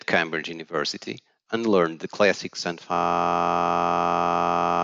Cambridge University and learned the classics and five